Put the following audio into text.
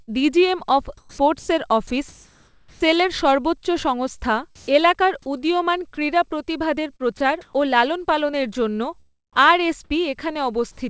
DGM of স্পোর্টসের office, সেলের সর্বোচ্চ সংস্থা, এলাকার উদীয়মান ক্রীড়া প্রতিভাদের প্রচার ও লালন পালনের জন্য আরএসপি এখানে অবস্থিত।